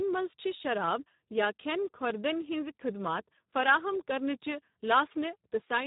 منٛز چھِ شراب یا کھٮ۪ن کھۄردٔنی ہنٛزٕ خٕدمات فراہم کرنٕچہِ لاسنہٕ تہٕ سایِن